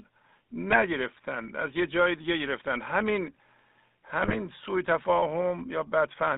نگرفتن از یه جای دیگه گرفتن همین همین سوی تفاهم یا بد